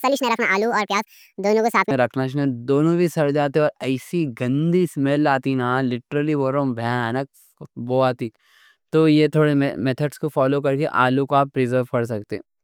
نہیں رکھنا۔ آلو اور پیاز دونوں کو ساتھ میں رکھنا، دونوں بھی سڑ جاتے اور ایسی گندی سمیل آتی نا، لیٹرلی۔ تو یہ تھوڑے میتھڈز کو فالو کر کے آلو کو آپ پریزرو کر سکتے ہیں۔